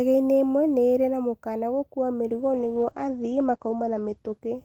Ndegeinĩ ĩmwe nĩ ĩirĩ mũkana gũkua mĩrigo nĩ guo athii makauma na mitũkĩ